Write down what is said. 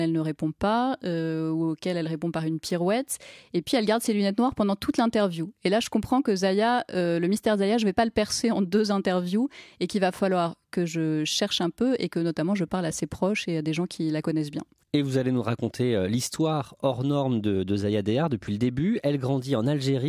elle ne répond pas, euh, ou auxquelles elle répond par une pirouette, et puis elle garde ses lunettes noires pendant toute l'interview. Et là, je comprends que Zaya, euh, le mystère Zaya, je ne vais pas le percer en deux interviews, et qu'il va falloir que je cherche un peu, et que notamment je parle à ses proches et à des gens qui la connaissent bien. Et vous allez nous raconter euh, l'histoire hors norme de, de Zaya Dehar depuis le début. Elle grandit en Algérie.